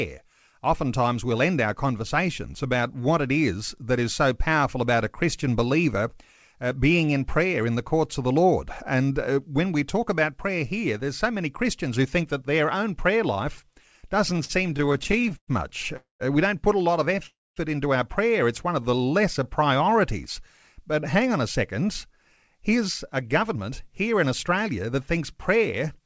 Oftentimes, we'll end our conversations about what it is that is so powerful about a Christian believer uh, being in prayer in the courts of the Lord. And uh, when we talk about prayer here, there's so many Christians who think that their own prayer life doesn't seem to achieve much. Uh, we don't put a lot of effort into our prayer, it's one of the lesser priorities. But hang on a second. Here's a government here in Australia that thinks prayer